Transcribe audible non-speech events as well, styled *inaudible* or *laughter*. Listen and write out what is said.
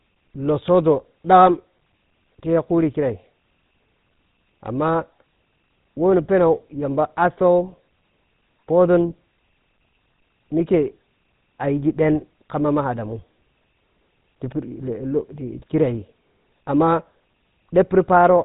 lotsooȝo ɗagham tiya kuhri kirei amma wo ni pheno yamba asso phɔȝun mikye a yighi ɗen kama ma adamu ophi *hesitation* kirei amma ɗhipripharo